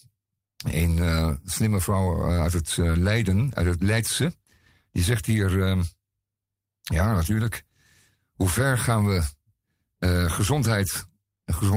een eh, slimme vrouw eh, uit het eh, Leiden, uit het Leidse, die zegt hier, ehm, ja natuurlijk, hoe ver gaan we gezondheid,